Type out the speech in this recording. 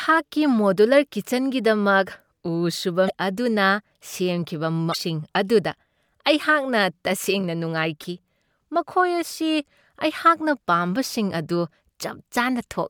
ꯑꯩꯍꯥꯛꯀꯤ ꯃꯣꯗ꯭ꯌꯨꯂꯔ ꯀꯤꯆꯟꯒꯤꯗꯃꯛ ꯎ ꯁꯨꯕ ꯑꯗꯨꯅ ꯁꯦꯝꯈꯤꯕ ꯃꯋꯣꯡꯁꯤꯡ ꯑꯗꯨꯗ ꯑꯩꯍꯥꯛꯅ ꯇꯁꯦꯡꯅ ꯅꯨꯡꯉꯥꯏꯈꯤ꯫ ꯃꯈꯣꯏ ꯑꯁꯤ ꯑꯩꯍꯥꯛꯅ ꯄꯥꯝꯕꯁꯤꯡ ꯑꯗꯨ ꯆꯞ ꯆꯥꯅ